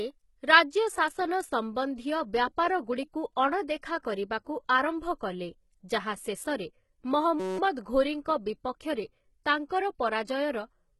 ରାଜ୍ୟଶାସନ ସମ୍ବନ୍ଧୀୟ ବ୍ୟାପାରଗୁଡ଼ିକୁ ଅଣଦେଖା କରିବାକୁ ଆରମ୍ଭ କଲେ, ଯାହା ଶେଷରେ ମହମ୍ମଦ୍ ଘୋରୀଙ୍କ ବିପକ୍ଷରେ ତାଙ୍କର ପରାଜୟର